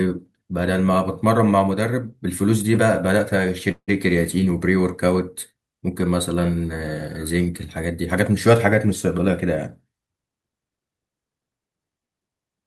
بدل ما بتمرن مع مدرب بالفلوس دي بقى بدأت أشتري كرياتين وبري ورك أوت ممكن مثلا آه، زنك الحاجات دي حاجات من شوية حاجات من الصيدلية كده يعني